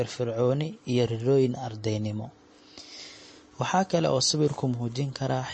firfircoon iyo riyooyin ardaynimo. Waxaa kale oo sawirku muujin karaa